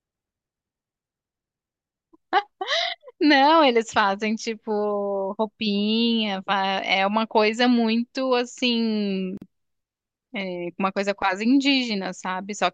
Não, eles fazem tipo roupinha, fa- é uma coisa muito assim, é, uma coisa quase indígena, sabe? Só